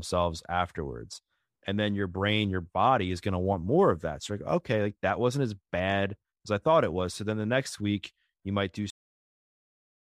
themselves afterwards and then your brain your body is going to want more of that so like okay like that wasn't as bad as i thought it was so then the next week you might do